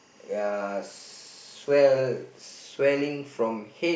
ya swell swelling from head